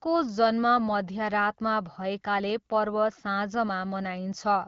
जन्म मध्यरातमा भएकाले पर्व साँझमा मनाइन्छ।